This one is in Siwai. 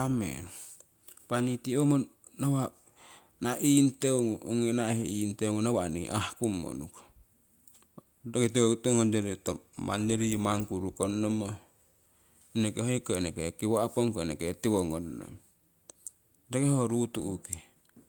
meng. Impa nii tii owo nawa' iingteungu ongi naihe iingteungu nawa'nii ahkummo nukong doki tiko ongyori ngoto onyori yii mankuru konnomo eneke hokiko eneke kiwponko eneke tiwo ngongnong roki ho ruu tu'ki.